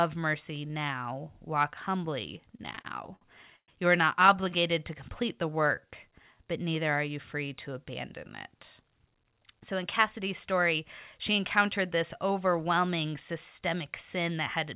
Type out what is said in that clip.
Love mercy now. Walk humbly now. You are not obligated to complete the work, but neither are you free to abandon it. So, in Cassidy's story, she encountered this overwhelming systemic sin that had